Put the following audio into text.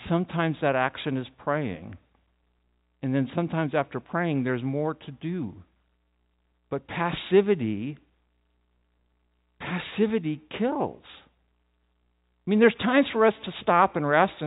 sometimes that action is praying. And then sometimes after praying, there's more to do. But passivity Passivity kills. I mean, there's times for us to stop and rest and